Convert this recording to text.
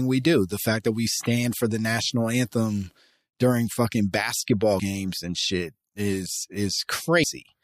we do. The fact that we stand for the national anthem during fucking basketball games and shit is is crazy.